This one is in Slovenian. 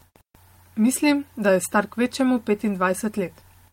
Mislim, da je star kvečjemu petindvajset let.